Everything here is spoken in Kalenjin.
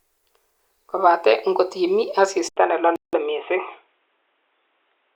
Kopate ngot imii asista ne lole missing' ii.